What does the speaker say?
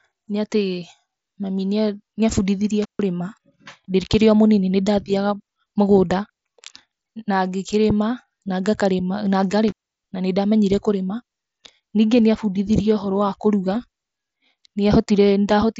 nĩ atĩ mami nĩ abundithirie kũrĩma, ndikĩrĩ o mũnini nĩndathiaga mũgũnda na ngarĩma na nĩndamenyire kũrĩma. Ningĩ ni abundithirie ũhoro wa kũruga, nĩ ndahotire